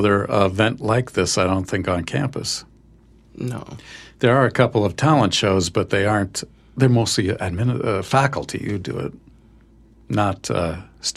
other event like this, I don't think, on campus. No. There are a couple of talent shows, but they aren't, they're mostly admin, uh, faculty who do it, not uh,